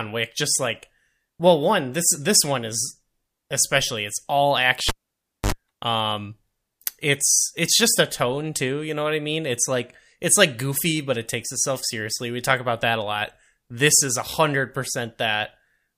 Wick. Just like, well, one this this one is especially it's all action. Um, it's it's just a tone too. You know what I mean? It's like it's like goofy, but it takes itself seriously. We talk about that a lot. This is a hundred percent that.